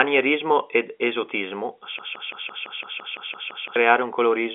Manierismo ed esotismo sono creare un colorismo